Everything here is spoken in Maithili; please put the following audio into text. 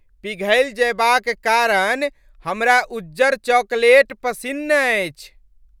पिघलि जएबाक कारण हमरा उज्जर चॉकलेट पसिन्न अछि।